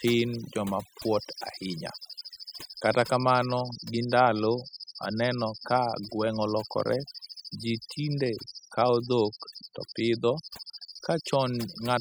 nok ,joma puot ahinya. Kata kamano gi ndalo aneno ka gweng' olokore ji tinde kawo dhok to pidho. Ka chon ng'ato